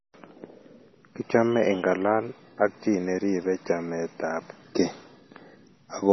Kichome ingalaal ak chii neripe chaametap keey